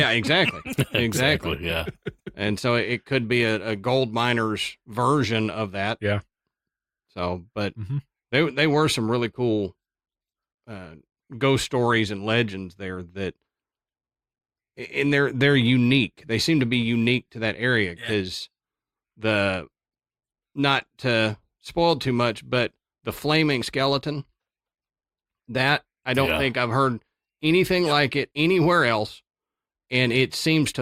Yeah, exactly. exactly. exactly. Yeah. And so it could be a, a, gold miner's version of that. Yeah. So, but mm-hmm. they, they were some really cool uh, ghost stories and legends there that, and they're, they're unique. They seem to be unique to that area because the not to spoil too much, but the flaming skeleton. That I don't yeah. think I've heard anything yeah. like it anywhere else, and it seems to